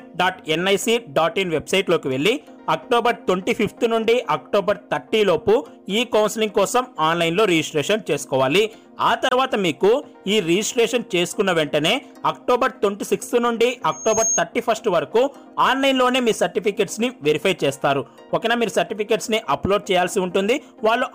dot NIC dot in వెబ్సైట్లోకి వెళ్ళి October twenty fifth నుండి అక్టోబర్ థర్టీ లోపు ఈ కౌన్సిలింగ్ కోసం ఆన్లైన్లో రిజిస్ట్రేషన్ చేసుకోవాలి ఆ తర్వాత మీకు ఈ రిజిస్ట్రేషన్ చేసుకున్న వెంటనే అక్టోబర్ ట్వంటీ సిక్స్త్ నుండి అక్టోబర్ థర్టీ ఫస్ట్ వరకు ఆన్లైన్లోనే మీ సర్టిఫికెట్స్ని వెరిఫై చేస్తారు ఓకేనా మీరు సర్టిఫికెట్స్ని అప్లోడ్ చేయాల్సి ఉంటుంది వాళ్ళు